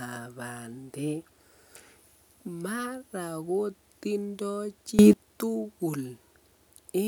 bandek, mara kotindo chitukul